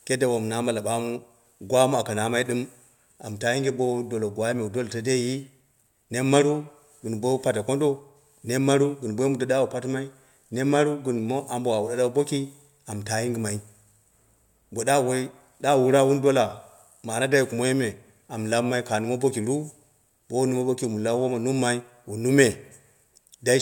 Kii yadda om na ɓal a ɓaa mu, gwa mu aka namai ɗim amu ta yinga bo dole gwai, ka dol t andai, nemmaru gɨn bo pate kondoi, nemmaru gɨn boim duda awu patɨmai, nemaru gɨn boi mɨ ambo awu ɗaɗau boki amu ta yingɨmai, bo ɗa woi da wura wu ɗola, ana duai kumoi me wun lammai kaa num bokiru, wowun nume bok mɨn lau woma nummai mu nume dai